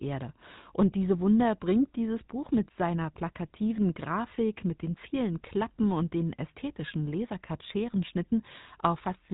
Erde. Und diese Wunder bringt dieses Buch mit seiner plakativen Grafik, mit den vielen Klappen und den ästhetischen Laserkart-Scherenschnitten auf